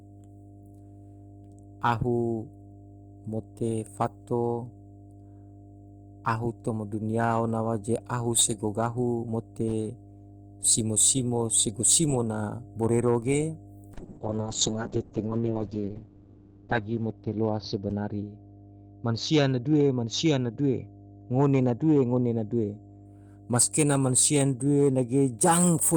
Ahu mote fato, ahu toma dunia ona waje ahu se gogaho mote simo-simo se gosimo na borero ge, ona so ngaje te ngone waje tagi mote loa se banari, mansia na due mansia na due, ngone na due ngone na due, maskena mansia na due nege jang